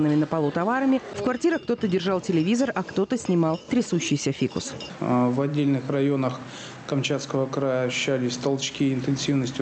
на полу товарами, в квартирах кто-то держал телевизор, а кто-то снимал поймал трясущийся фикус. А, в отдельных районах Камчатского края ощущались толчки интенсивностью